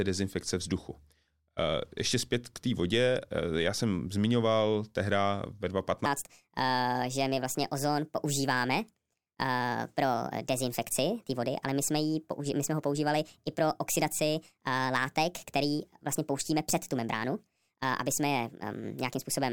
je dezinfekce vzduchu. Eh, ještě zpět k té vodě. Eh, já jsem zmiňoval tehda ve 2015, eh, že my vlastně ozon používáme Uh, pro dezinfekci té vody, ale my jsme, jí použi- my jsme ho používali i pro oxidaci uh, látek, který vlastně pouštíme před tu membránu, uh, aby jsme je um, nějakým způsobem